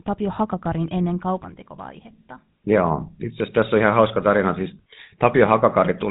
Tapio Hakakarin ennen kaupantekovaihetta. Joo, itse asiassa tässä on ihan hauska tarina. Siis Tapio Hakakari tuli,